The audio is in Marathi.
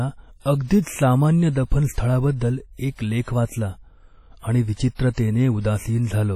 अगदीच सामान्य दफनस्थळाबद्दल एक लेख वाचला आणि विचित्रतेने उदासीन झालो.